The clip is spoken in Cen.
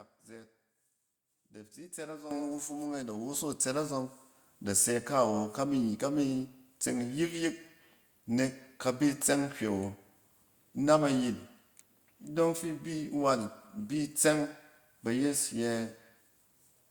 zɛɛt. Da tsi tsɛt azɛng ni kufumung e, da woso tsɛt e da sɛ ika wo, ka mi yi-kami tseng yik-yik nek ka bi, tsɛng hywɛ wo. Inam ayit idɛng fi bi wat ibi tsɛng, ba yes yɛ